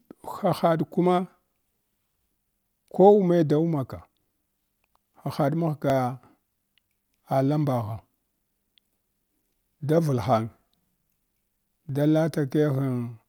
hahad kuma ko wume ko da wumdka hahad magha alambagha a vulhang a lata keghen